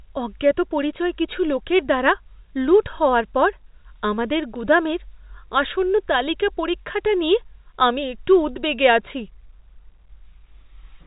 অজ্ঞাতপরিচয় কিছু লোকের দ্বারা লুঠ হওয়ার পর আমাদের গুদামের আসন্ন তালিকা পরীক্ষাটা নিয়ে আমি একটু উদ্বেগে আছি।